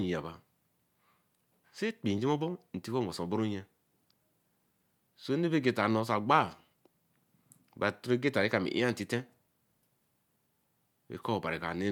yeaba sey ekpi njemeber ntiwo weseboro nye. Sebegeta neso nagbe ame ayetiten e ke obari wa nenu